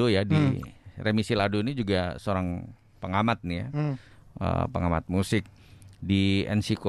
ya di hmm. Remi Silado ini juga seorang pengamat nih ya, hmm. uh, pengamat musik di